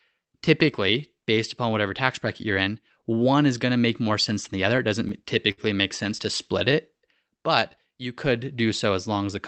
Typically, based upon whatever tax bracket you're in, one is going to make more sense than the other. It doesn't typically make sense to split it, but you could do so as long as the